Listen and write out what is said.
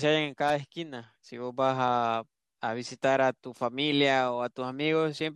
se hallan en cada esquina. Si vos vas a, a visitar a tu familia o a tus amigos, siempre